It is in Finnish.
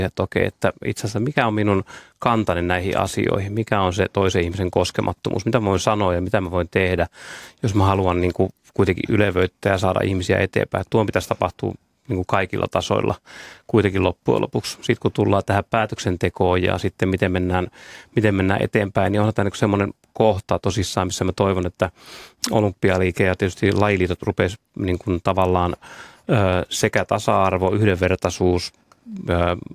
että okei, että itse asiassa mikä on minun kantani näihin asioihin, mikä on se toisen ihmisen koskemattomuus, mitä mä voin sanoa ja mitä mä voin tehdä, jos mä haluan niin kuin kuitenkin ylevöittää ja saada ihmisiä eteenpäin. Tuon pitäisi tapahtua niin kuin kaikilla tasoilla kuitenkin loppujen lopuksi. Sitten kun tullaan tähän päätöksentekoon ja sitten miten mennään, miten mennään eteenpäin, niin onhan tämä niin semmoinen kohta tosissaan, missä mä toivon, että olympialiike ja tietysti lajiliitot rupeaisivat niin tavallaan sekä tasa-arvo, yhdenvertaisuus,